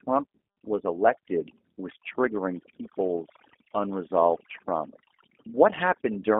Trump was elected was triggering people's unresolved traumas. What happened during